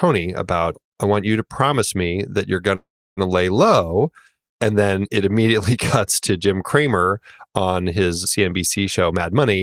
Tony about, "I want you to promise me that you're going to lay low." And then it immediately cuts to Jim Cramer on his CNBC show Mad Money